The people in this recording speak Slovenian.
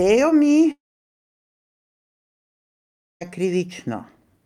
mi, krivično.